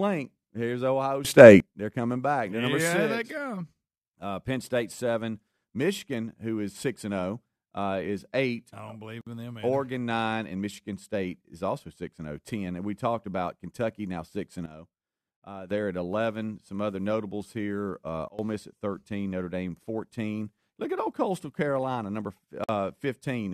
blink. Here's Ohio State. They're coming back. They're number yeah, six. they go. Uh, Penn State, seven. Michigan, who is six and zero. Oh, uh, is eight. I don't believe in them. Either. Oregon nine, and Michigan State is also six and 0, 10. And we talked about Kentucky now six and zero. Oh. Uh, they're at eleven. Some other notables here: uh, Ole Miss at thirteen, Notre Dame fourteen. Look at old Coastal Carolina, number uh, fifteen